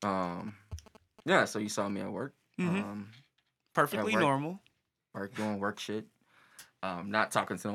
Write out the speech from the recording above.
Um, yeah, so you saw me at work. Mm-hmm. Um, Perfectly work, normal. Work doing work shit. Um, not talking to